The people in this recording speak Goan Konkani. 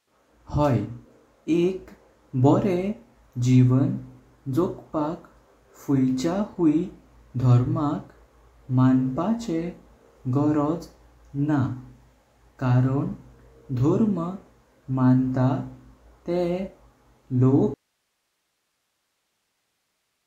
होय, एक बोरें जीवन जोगपाक फुया धोरीं धरमाक मानपाचे गरज ना। कारण धरम मन्तांत तेह लोक